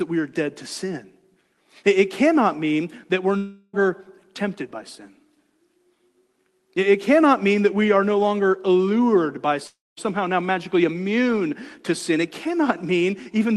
that we are dead to sin. It, cannot mean that we're longer tempted by sin. it cannot mean that we are no longer allured by sin, somehow now magically immune to sin. It cannot mean even